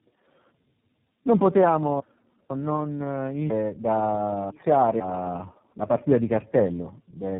Non potevamo non eh, iniziare dalla partita di cartello